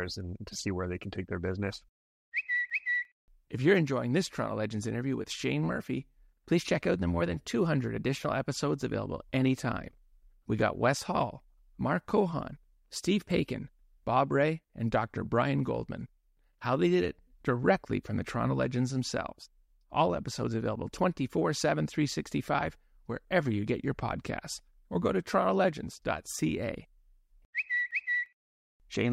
and to see where they can take their business. If you're enjoying this Toronto Legends interview with Shane Murphy, please check out the more than 200 additional episodes available anytime. We got Wes Hall, Mark Cohon, Steve Paikin, Bob Rae, and Dr. Brian Goldman. How they did it directly from the Toronto Legends themselves. All episodes available 24 7, 365, wherever you get your podcasts, or go to TorontoLegends.ca. Shane,